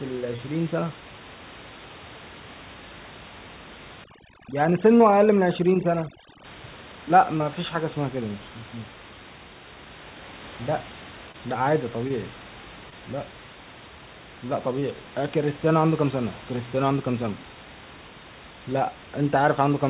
ال 20 سنة؟ يعني سنه أقل من 20 سنة؟ لا ما فيش حاجة اسمها كده ما فيش حاجة لا لا عادي طبيعي لا لا طبيعي آه، كريستيانو عنده كام سنة كريستيانو عنده كام سنة لا انت عارف عنده كام